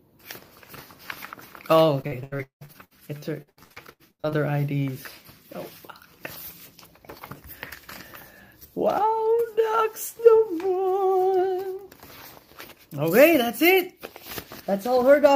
Oh, okay, there we go. It's her other IDs. Oh, fuck. Wow, Knox the one. Okay, that's it. That's all her